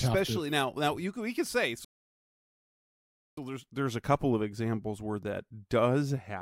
especially to- now now you can, we can say so. There's there's a couple of examples where that does